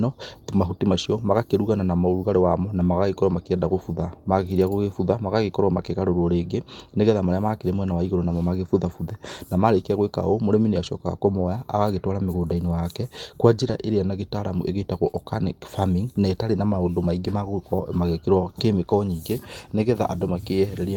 mahuti macio magakĩrugana namo ũrugarĩ wamo na magakorwo magĩkĩenda gũbutha, makĩambia gũgĩbutha magagĩkorwo magĩkĩgarũrwo rĩngĩ nĩgetha marĩa makĩri mwena wa igũrũ namo magĩbuthabuthe, na marĩkia gwĩka ũũ, mũrĩmi nĩ acokaga kũmoya agagĩtwara mũgũnda-inĩ wake kwa njĩra ĩrĩa na gĩtaramu ĩgĩtagwo organic farming na ĩtarĩ na maũndũ maingĩ ma gũkorwo magĩkĩrwo kemico nyingĩ, nĩgetha andũ makĩehererie